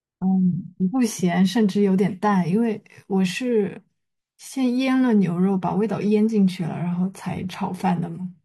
嗯，不咸，甚至有点淡，因为我是先腌了牛肉，把味道腌进去了，然后才炒饭的嘛。